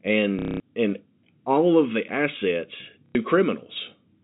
and and all of the assets to criminals.